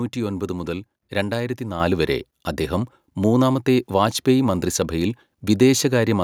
ഒമ്പത് മുതൽ രണ്ടായിരത്തി നാല് വരെ അദ്ദേഹം മൂന്നാമത്തെ വാജ്പേയി മന്ത്രിസഭയിൽ വിദേശകാര്യ